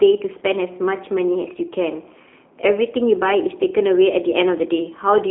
day to spend as much money as you can everything you buy is taken away at the end of the day how do